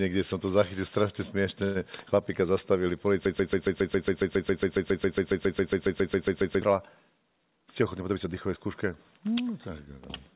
kde som to zachytil strašne smiešne. Chlapíka zastavili policajti, kontrola. Ste ochotní podrobiť sa dýchovej skúške? No, tak.